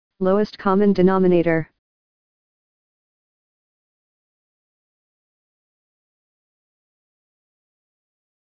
Lowest common denominator.